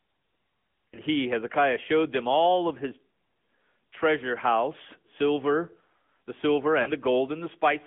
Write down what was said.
he, Hezekiah, showed them all of his treasure house, silver, the silver and the gold and the spices